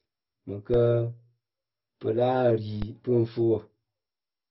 Mɨ kǝ́ pɨ láa ri pɨ ŋ fɨ wǝ.